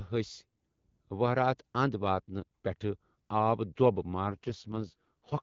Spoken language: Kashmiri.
ۂسۍ ، وَہرٲتھ انٛد وٲتِنہٕ پیٹھہٕ آبہٕ دو٘ب مارچس منز